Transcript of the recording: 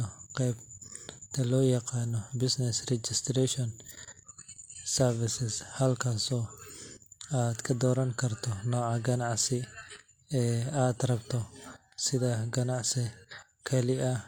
qebta looyaqana business registration services halkas oo kadooran karto noca ganacsiga ee aad rabto sidha ganacsi Kali aha